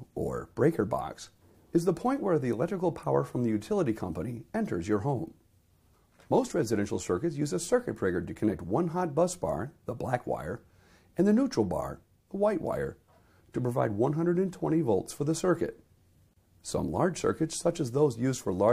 or breaker box, is the point where the electrical power from the utility company enters your home. Most residential circuits use a circuit breaker to connect one hot bus bar, the black wire, and the neutral bar, the white wire, to provide 120 volts for the circuit. Some large circuits, such as those used for large